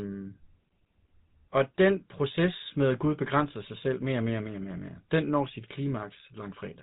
og den proces med, at Gud begrænser sig selv mere og mere og mere og mere, mere, den når sit klimaks langfredag.